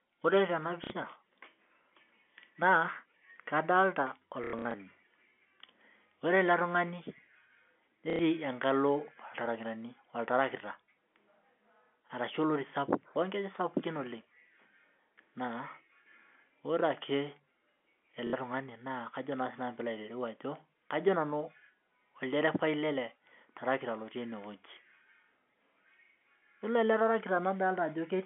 Ore tenapisha na kadolita oltungani ore eletungani netii enkalo oltarakita arashu orori sapuk lonkejek sapukin oleng na ore eletungani na ajo na sinanu kajo nanu olderefai leletarakita ore ele tarakita nadolita ajo